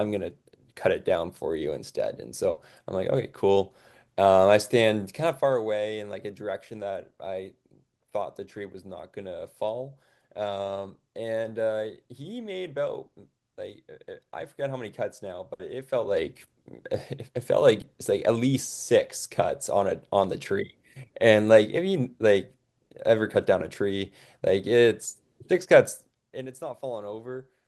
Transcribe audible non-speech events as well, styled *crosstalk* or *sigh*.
I'm gonna cut it down for you instead. And so I'm like, okay, cool. Um, I stand kind of far away in like a direction that I thought the tree was not gonna fall. Um, and uh, he made about like uh, uh, I forget how many cuts now, but it felt like *laughs* it felt like it's like at least six cuts on it on the tree. And like if you like ever cut down a tree, like it's six cuts and it's not falling over.